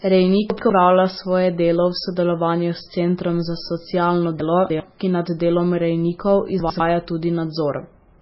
Rejnik opravlja svoje delo v sodelovanju s centrom za socialno delo, ki nad delom rejnikov izvaja tudi nadzor.